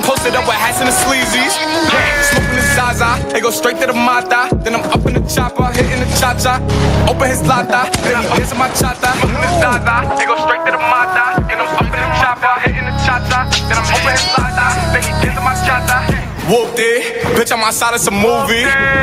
posted up with hats and the sleazies. Smoking the Zaza, it go straight to the Mata. Then I'm up in the chopper, hitting the cha cha. Open his lata, then he dancing my chata. Smoking the Zaza, it go straight to the Whoopty. Bitch, I'm outside of some movie. Huh.